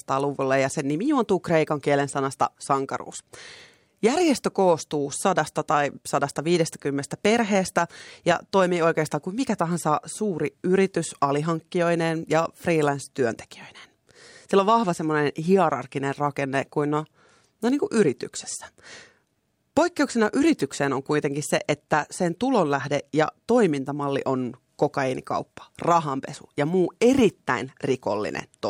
1800-luvulle ja sen nimi juontuu kreikan kielen sanasta sankaruus. Järjestö koostuu sadasta tai 150 perheestä ja toimii oikeastaan kuin mikä tahansa suuri yritys alihankkijoineen ja freelance-työntekijöineen. Sillä on vahva semmoinen hierarkinen rakenne kuin no, no niin kuin yrityksessä. Poikkeuksena yritykseen on kuitenkin se, että sen tulonlähde ja toimintamalli on kokainikauppa, rahanpesu ja muu erittäin rikollinen